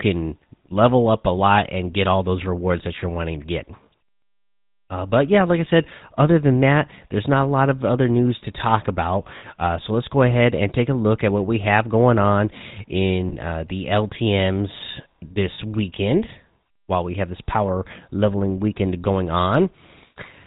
can level up a lot and get all those rewards that you're wanting to get. Uh, but yeah, like I said, other than that, there's not a lot of other news to talk about. Uh, so let's go ahead and take a look at what we have going on in uh, the LTMs this weekend while we have this power leveling weekend going on.